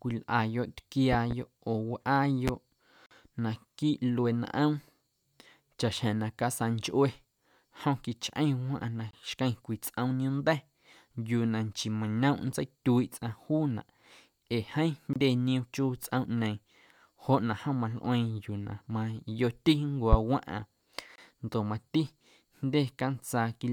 cwilꞌayoꞌ tquiaayoꞌ oo wꞌaayoꞌ naquiiꞌ luee nꞌoom chaꞌxjeⁿ na casaanchꞌue jom quichꞌeⁿ waⁿꞌaⁿ na xqueⁿ cwii tsꞌoom nioomnda̱ yuu na nchiiꞌ mañomꞌ nntseityuiiꞌ tsꞌaⁿ juunaꞌ ee jeeⁿ niom chuu tsꞌoomꞌñeeⁿ joꞌ na jom malꞌueeⁿ yuu na yoti nncwaa waⁿꞌaⁿ ndoꞌ mati jndye cantsaa